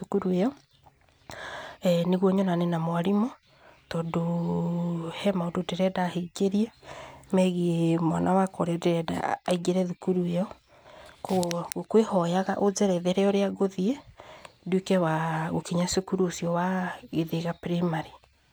cukuru ĩyo nĩgũo nyonane na mwarimũ tondũ he maũndũ ndĩrenda ahingĩrĩe megie mwana wakwa ũrĩa ndĩrenda aingĩre thukuru ĩyo kogũo ngũkwĩhoyaga ũnjerethere ũrĩa ngũthiĩ ndũĩke wa gũkinya cukuru ũcio wa Gĩthĩga prĩmary